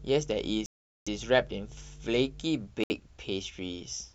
yes there is it's wrapped in flaky bake pastries